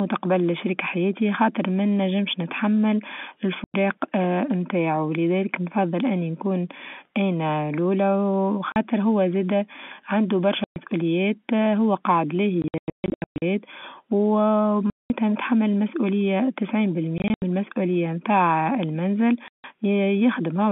قبل شريك حياتي خاطر ما نچمش نتحمل الفراق آآ نتاعو لذلك نفظل إني نكون أنا الأولى وخاطر هو زادا عندو برشا مسؤوليات آآ هو قعد ليا بالأولاد ومعناتها نتحمل المسؤولية تسعين بالمية من المسؤولية بتاع المنزل يخدم هو